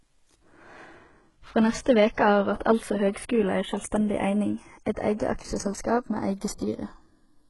Frå neste veke av vert altså høgskulen ei sjølvstendig eining, eit eige aksjeselskap med eige styre.